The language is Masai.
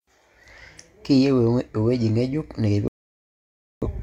Kiyieu ewueji ng'ejuk nekipik